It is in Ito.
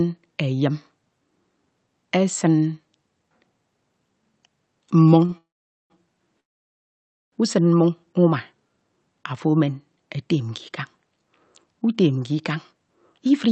eyim esin mmoñ, usin mmoñ uma, afo emen etem k'ikan, utem kikañ, ifud